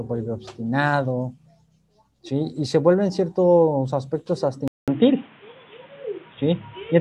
vuelve obstinado, ¿sí? Y se vuelven ciertos aspectos hasta infantil, ¿sí? Y